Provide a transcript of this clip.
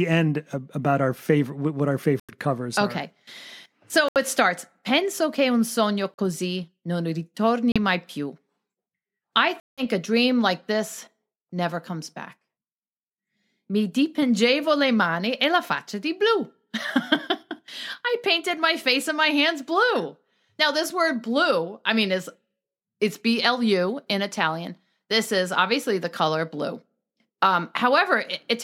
end about our favorite, what our favorite covers. Okay. Are. So it starts. Penso che un sogno così non ritorni mai più. I think a dream like this never comes back. Mi dipingevo le mani e la faccia di blu. I painted my face and my hands blue. Now this word blue, I mean is it's B L U in Italian. This is obviously the color blue. Um, however,